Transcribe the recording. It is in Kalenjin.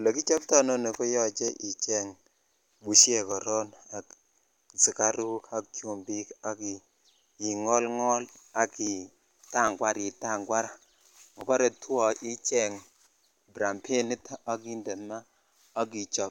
Ole kichoptoi inoni koyoche icheng bushek koron sugaruk ak chimbik ak ingongol ak itakwar itakwar ikobore two icheny ibrabenit ak inde maa ak ichob